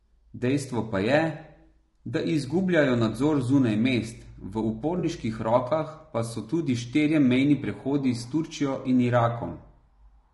Dejstvo pa je, da izgubljajo nadzor zunaj mest, v uporniških rokah pa so tudi štirje mejni prehodi s Turčijo in Irakom.